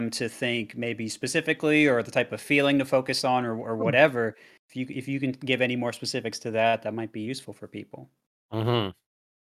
to think maybe specifically or the type of feeling to focus on or, or hmm. whatever if you if you can give any more specifics to that that might be useful for people hmm